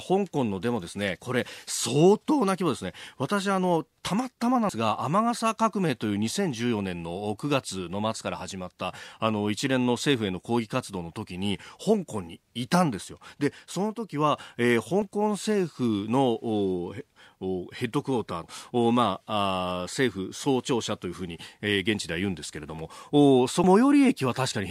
香港のデモですねこれ相当な規模ですね私あのたまたまなすが天傘革命という2014年の9月の末から始まったあの一連の政府への抗議活動の時に香港にいたんですよでその時は、えー、香港政府のヘッドクォーターと、まあ、政府総庁舎というふうに、えー、現地では言うんですけれども、そ最寄り駅は確かに